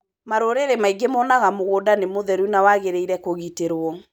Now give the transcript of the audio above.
Marũrĩrĩ maingĩ monaga mũgũnda nĩ mũtheru na wangĩrĩire kũngĩtĩrwo.